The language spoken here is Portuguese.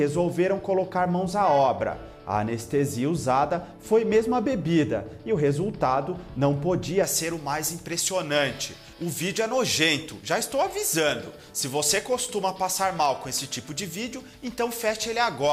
resolveram colocar mãos à obra. A anestesia usada foi mesmo a bebida e o resultado não podia ser o mais impressionante. O vídeo é nojento, já estou avisando. Se você costuma passar mal com esse tipo de vídeo, então feche ele agora.